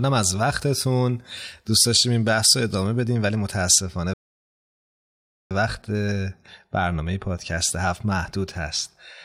از وقتتون دوست داشتیم این بحث رو ادامه بدیم ولی متاسفانه وقت برنامه پادکست هفت محدود هست